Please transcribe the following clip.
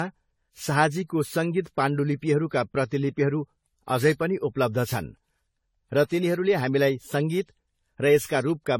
शाहजीको सङ्गीत पाण्डुलिपिहरूका प्रतिलिपिहरू अझै पनि उपलब्ध छन् र तिनीहरूले हामीलाई सङ्गीत र यसका रूपका